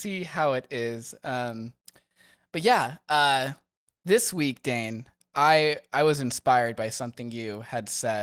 see how it is. Um, but yeah, uh, this week, Dane, I I was inspired by something you had said